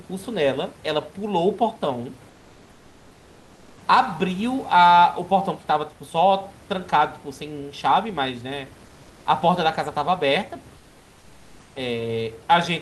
impulso nela, ela pulou o portão. abriu a, o portão que tava, tipo, só trancado, tipo, sem chave, mas, né? A porta da casa tava aberta. É, a gente